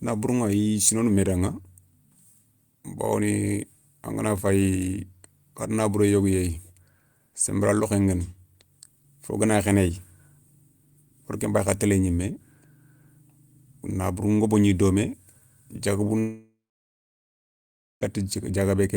Na bourou ηa, i ya sounono mé daηa bawoni angana fayi har nabouré yogo yéyi senbera lokhen guéni fo gana khénéyi wor ken fayi har télé ñimé nabourou ngobo ñi domé diagabou kata diagabé ké